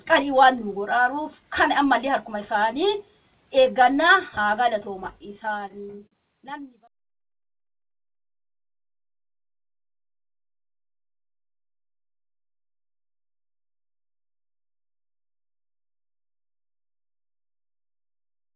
masqalii waan nu goraaruuf kana ammallee harkuma isaanii eeggannaa haa galatooma isaanii.